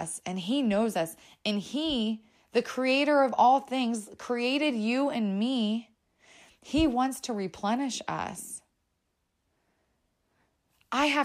us and He knows us. And He, the creator of all things, created you and me. He wants to replenish us. I have